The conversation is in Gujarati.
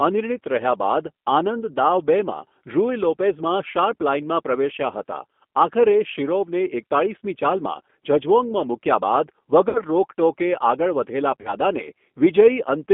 અનિર્ણિત રહ્યા બાદ, આનંદ દાવ બેમાં રૂય લોપેઝમાં શાર્પ લાઇનમાં પ્રવેશ્યા હતા, આખરે, શિરોવને એકતાલીસમી ચાલમાં ઝગઝ્વૉંગમાં મૂક્યા બાદ વગર રોક ટોકે આગળ વધેલા પ્યાદાને વિજયી અંતિમ